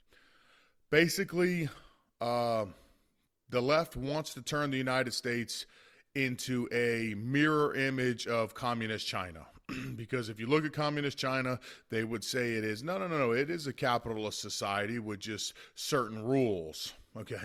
Basically, uh, the left wants to turn the United States into a mirror image of communist China. because if you look at communist China, they would say it is no, no, no, no, it is a capitalist society with just certain rules. Okay.